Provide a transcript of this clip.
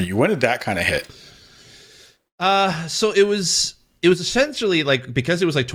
you? When did that kind of hit? Uh, so it was it was essentially like because it was like